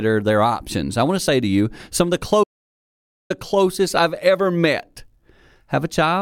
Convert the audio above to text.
their options. I want to say to you, some of the closest the closest I've ever met, have a child